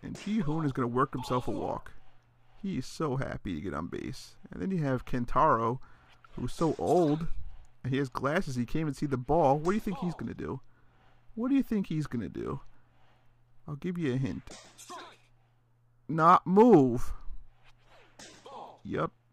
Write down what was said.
And Jihoon is gonna work himself a walk. He's so happy to get on base. And then you have Kentaro, who's so old, and he has glasses. He can't even see the ball. What do you think he's gonna do? What do you think he's gonna do? I'll give you a hint. Not move. Yep.